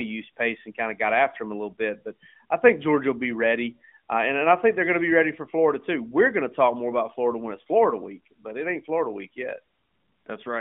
used pace and kind of got after them a little bit. But I think Georgia will be ready. Uh, and, and I think they're going to be ready for Florida too. We're going to talk more about Florida when it's Florida week, but it ain't Florida week yet. That's right,